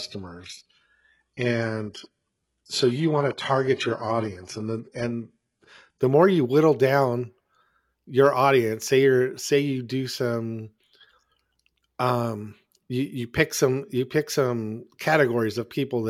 customers, and so you want to target your audience. And the and the more you whittle down your audience, say you're say you do some, um, you you pick some you pick some categories of people